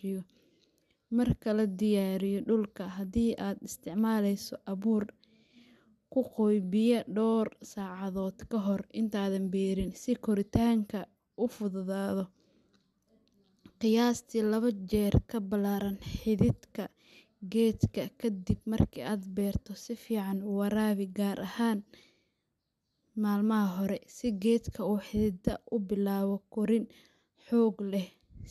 Marka la diyaariyo dhulka, haddii aad isticmaalayso abuur, ku qoy biyo dhowr saacadood ka hor intaadan beerin si koritaanku u fududaado. Haddii aad isticmaalayso geed yar seedling, si taxaddar leh uga saar weelka oo geli god weyn oo qiyaastii laba jeer ka ballaaran xididka geedka. Kadib marka aad beerto, si fiican u waraabi, gaar ahaan maalmaha hore, si geedka u xidido una bilaabo korriin xoog leh.